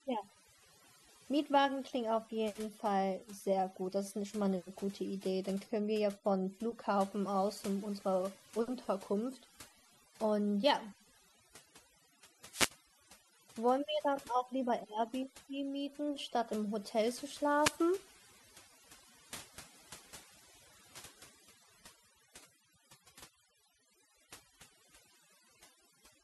Ja. Mietwagen klingt auf jeden Fall sehr gut. Das ist schon mal eine gute Idee. Dann können wir ja von Flughafen aus um unsere Unterkunft. Und ja, wollen wir dann auch lieber Airbnb mieten, statt im Hotel zu schlafen?